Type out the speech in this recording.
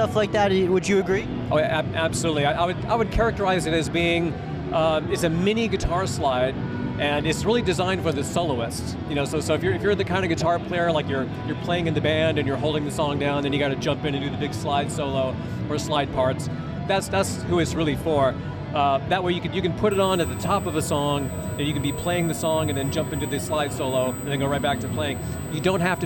stuff like that. Would you agree? Oh, yeah, absolutely. I, I, would I would characterize it as being uh, it's a mini guitar slide. And it's really designed for the soloist, you know. So, so if you're if you're the kind of guitar player like you're you're playing in the band and you're holding the song down, then you got to jump in and do the big slide solo or slide parts. That's that's who it's really for. Uh, that way you can you can put it on at the top of a song, and you can be playing the song and then jump into the slide solo and then go right back to playing. You don't have to